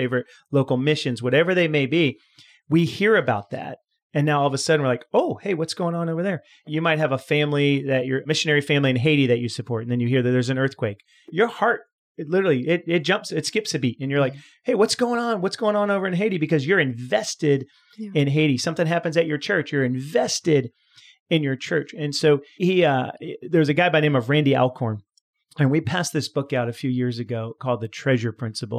favorite local missions whatever they may be we hear about that and now all of a sudden we're like oh hey what's going on over there you might have a family that your missionary family in haiti that you support and then you hear that there's an earthquake your heart it literally it, it jumps it skips a beat and you're like mm-hmm. hey what's going on what's going on over in haiti because you're invested yeah. in haiti something happens at your church you're invested in your church. And so he, uh, there's a guy by name of Randy Alcorn, and we passed this book out a few years ago called The Treasure Principle,